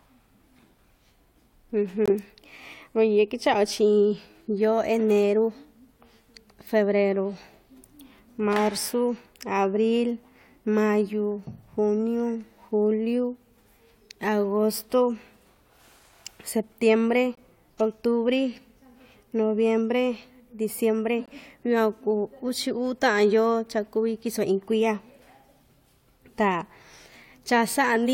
vityin kuakichaꞌa‑yo chiꞌi yoo eneru febreru marzu abril mayu juniu juliu agosto septiembre octubri noviembre diciembre yukuan kuu uchi uu taꞌan yoo cha kuvi kiso iin kuiya ta cha saꞌa‑ndi